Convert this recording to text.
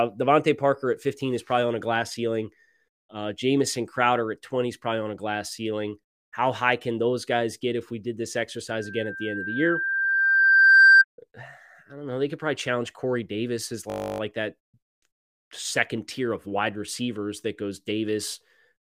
DeVante Parker at 15 is probably on a glass ceiling. Uh, Jamison Crowder at 20 is probably on a glass ceiling. How high can those guys get if we did this exercise again at the end of the year? I don't know. They could probably challenge Corey Davis as like that second tier of wide receivers that goes Davis,